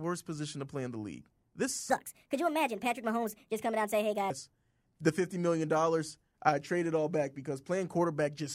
worst position to play in the league. This sucks. Could you imagine Patrick Mahomes just coming out and say, Hey, guys, the $50 million, I trade it all back because playing quarterback just